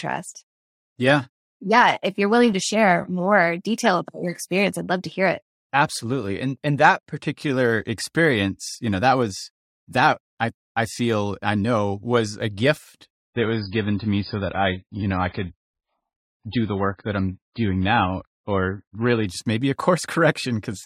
contrast. Yeah yeah, if you're willing to share more detail about your experience, I'd love to hear it. Absolutely. And and that particular experience, you know, that was that I I feel I know was a gift that was given to me so that I, you know, I could do the work that I'm doing now or really just maybe a course correction cuz